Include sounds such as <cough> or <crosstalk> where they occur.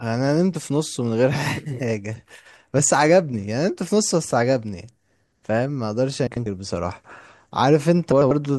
انا نمت في نصه من غير <laughs> حاجه بس عجبني يعني نمت في نصه بس عجبني فاهم ما اقدرش انكر بصراحه عارف انت برضو